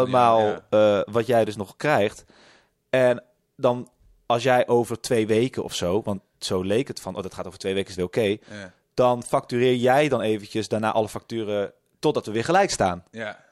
allemaal, eh, wat jij dus nog krijgt. En dan als jij over twee weken of zo, want zo leek het van, oh, dat gaat over twee weken, is het oké. ja dan factureer jij dan eventjes daarna alle facturen totdat we weer gelijk staan. Ja.